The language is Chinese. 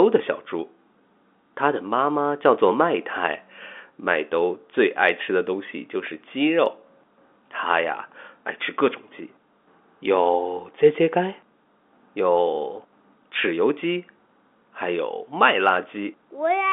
的小猪，它的妈妈叫做麦太。麦兜最爱吃的东西就是鸡肉，它呀爱吃各种鸡，有鸡鸡干，有豉油鸡，还有麦辣鸡。我也爱